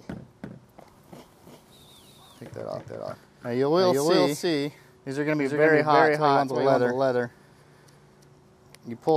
Take that off. Now you will see, these are gonna be very hot. That's why you want the leather.